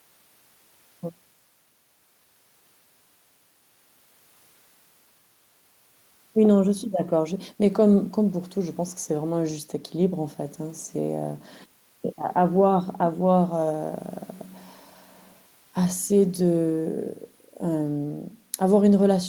Oui, non, je suis d'accord. Je- Mais comme, comme pour tout, je pense que c'est vraiment un juste équilibre, en fait. hein. C'est, euh, avoir avoir euh, assez de euh, avoir une relation